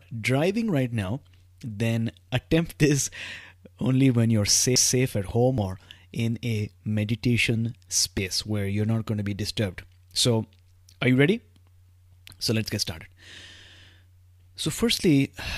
driving right now, then attempt this only when you're safe at home or in a meditation space where you're not going to be disturbed. So, are you ready? So, let's get started. So, firstly,